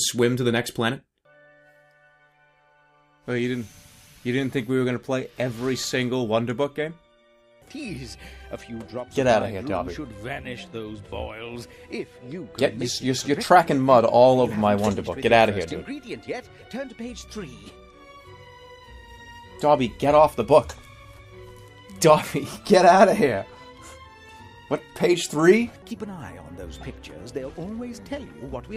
swim to the next planet? Well, you didn't, you didn't think we were going to play every single Wonderbook game? A few drops Get out of, of here, Dobby. should vanish those boils if you Get, you're, you're, you're tracking mud all over my Wonderbook. Get out of here, dude. Ingredient yet. Turn to page three. Dobby, get off the book. Dobby, get out of here. What, page three? Keep an eye on those pictures. They'll always tell you what we're